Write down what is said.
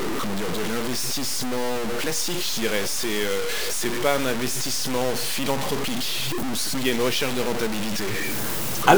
comment dire de l'investissement classique, je dirais. C'est n'est pas un investissement philanthropique où, où, il y a une recherche de rentabilité.